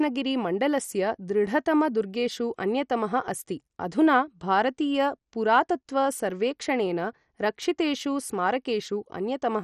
कृष्णगिरि मण्डलस्य दृढतम दुर्गेषु अन्यतमः अस्ति, अधुना भारतीय पुरातत्त्व सर्वेक्षणेन रक्षितेषु स्मारकेषु अन्यतमः